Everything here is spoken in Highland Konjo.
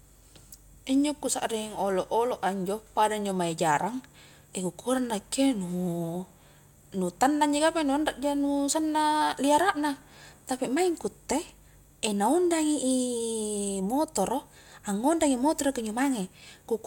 Injo kusakring olo-olo a injo pada injo mae jarang, kukuarek nakke nu nu tannang ji kapang nu anre ja nu sanna liara na tapi maing ku utte, na ondangi i motoro angngondangi motoro kunjo mange ku